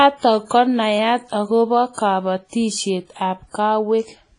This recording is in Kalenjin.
konaat akobo kabatisiet ab kaaweek